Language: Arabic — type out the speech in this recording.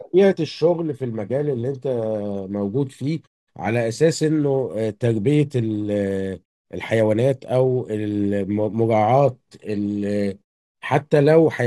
طبيعة الشغل في المجال اللي انت موجود فيه على اساس انه آه، تربية ال- آه، الحيوانات او الم- مراعاة ال- حتى لو